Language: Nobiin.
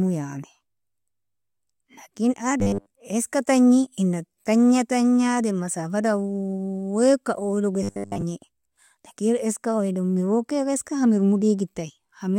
yani, lakin adam iska tajni ina tajna tajna adam masafa daowika oilogo iska tajni lakin iska oilog mirokega iska hamirmo digidai